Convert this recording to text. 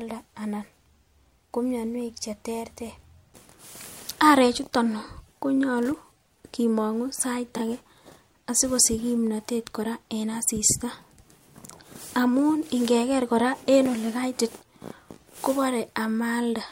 anan ko mionwek cheterter. arek chuton konyolu kimongu sait age asikosich kipnotet koraa en asista amun ikeker koraa en ole kaiti kobore amalda.